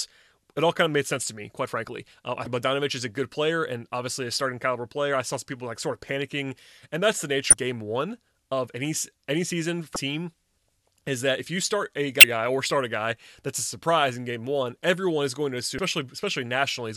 It all kind of made sense to me, quite frankly. Uh, I think Bogdanovic is a good player and obviously a starting caliber player. I saw people like sort of panicking, and that's the nature Game One of any any season for team is that if you start a guy, a guy or start a guy that's a surprise in game one, everyone is going to assume, especially especially nationally, is